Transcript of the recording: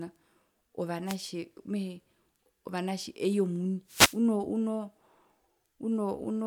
ovanatje mehee ovantje eye omuni unoo uno uno uno